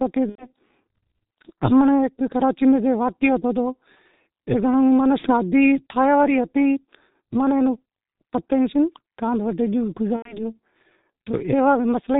گھراں ری چھتاں متھے